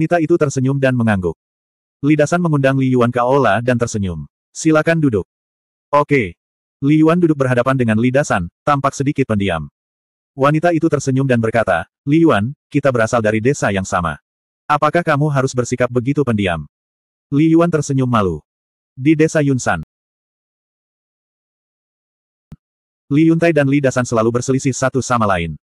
itu tersenyum dan mengangguk. Li Dasan mengundang Li Yuan ke aula dan tersenyum. Silakan duduk. Oke. Li Yuan duduk berhadapan dengan Li Dasan, tampak sedikit pendiam. Wanita itu tersenyum dan berkata, Li Yuan, kita berasal dari desa yang sama. Apakah kamu harus bersikap begitu pendiam? Li Yuan tersenyum malu. Di desa Yunsan, Li Yuntai dan Li Dasan selalu berselisih satu sama lain.